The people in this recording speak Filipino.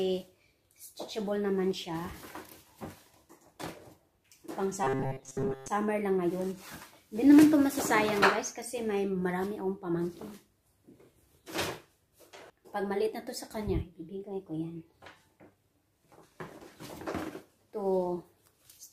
stretchable naman siya. Pang summer, sang, summer lang ngayon. Hindi naman ito masasayang guys kasi may marami akong pamangkin. Pag maliit na to sa kanya, ibibigay ko yan. to